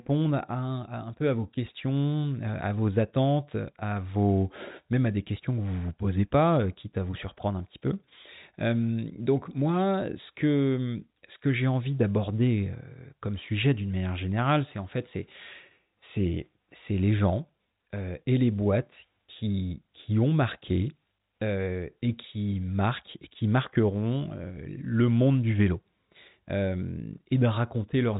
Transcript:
répondent à, un peu à vos questions, euh, à vos attentes, à vos même à des questions que vous vous posez pas, euh, quitte à vous surprendre un petit peu. donc moi, ce que ce que j'ai envie d'aborder comme sujet d'une manière générale, c'est en fait c'est c'est les gens et les boîtes qui qui ont marqué euh, et qui marquent et qui marqueront euh, le monde du vélo euh, et de raconter leurs